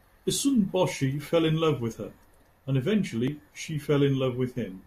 Issun-boshi fell in love with her, and eventually she fell in love with him.